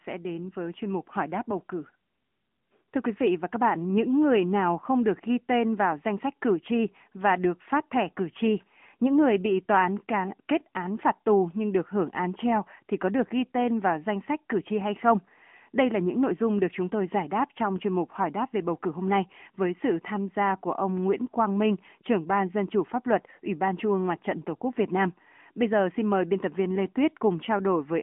sẽ đến với chuyên mục hỏi đáp bầu cử. Thưa quý vị và các bạn, những người nào không được ghi tên vào danh sách cử tri và được phát thẻ cử tri, những người bị tòa án kết án phạt tù nhưng được hưởng án treo thì có được ghi tên vào danh sách cử tri hay không? Đây là những nội dung được chúng tôi giải đáp trong chuyên mục hỏi đáp về bầu cử hôm nay với sự tham gia của ông Nguyễn Quang Minh, trưởng ban dân chủ pháp luật, Ủy ban Trung ương Mặt trận Tổ quốc Việt Nam. Bây giờ xin mời biên tập viên Lê Tuyết cùng trao đổi với